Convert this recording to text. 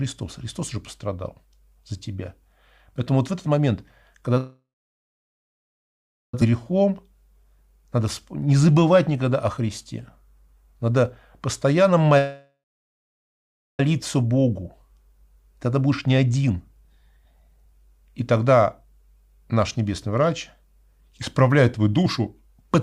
Христос. Христос уже пострадал за тебя. Поэтому вот в этот момент, когда ты грехом, надо не забывать никогда о Христе. Надо постоянно молиться Богу. Тогда будешь не один. И тогда наш небесный врач исправляет твою душу по